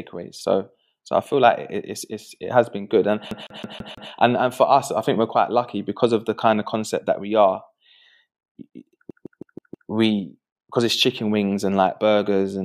takeaways. So so I feel like it, it's it's it has been good. And and and for us, I think we're quite lucky because of the kind of concept that we are. We because it's chicken wings and like burgers